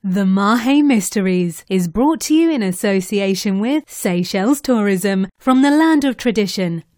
The Mahe Mysteries is brought to you in association with Seychelles Tourism from the land of tradition,